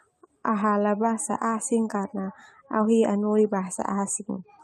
Au ahala bahasa asing, karena au hi anoli bahasa asing.